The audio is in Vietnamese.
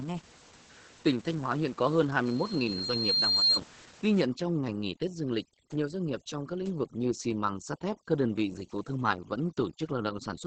lắng nghe. Tỉnh Thanh Hóa hiện có hơn 21.000 doanh nghiệp đang hoạt động. Ghi nhận trong ngày nghỉ Tết Dương lịch, nhiều doanh nghiệp trong các lĩnh vực như xi măng, sắt thép, các đơn vị dịch vụ thương mại vẫn tổ chức lao động sản xuất